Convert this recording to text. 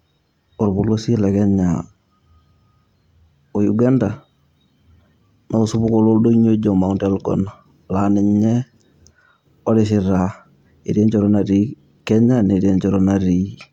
orpolosie le Kenya o Uganda, na osupukuo loldonyo oji Mount Elgon, la ninye orishita etii enchoto natii Kenya netii enchoto natii